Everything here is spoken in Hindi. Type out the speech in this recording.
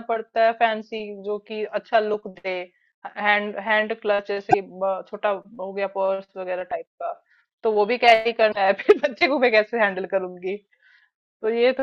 पड़ता है फैंसी जो कि अच्छा लुक दे हैंड हैंड क्लच जैसे कि ब- छोटा हो गया पर्स वगैरह टाइप का तो वो भी कैरी करना होता है फिर बच्चे को मैं कैसे हैंडल करूंगी तो ये